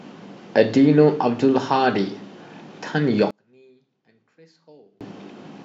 Eddino Abdul Hadi Tan Yeok Nee and Chris Ho